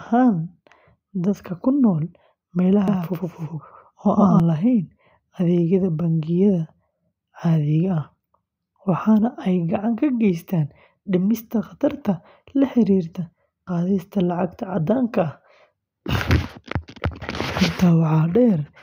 ahaan dadka ku nool meelaha fogfog oo aan lahayn adeegyada bangiyada caadiga ah, waxaana ay gacan ka geysaneysaa dhimista khataraha la xiriira qaadista lacag caddaan ah. Intaa waxaa dheer,